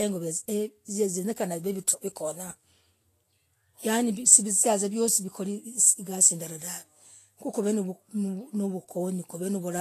zinyekana zoosii zikonyaanga zikolah zigasii ndalaah dahv kuu kuvenuvukonyi ku kuvenovulalalah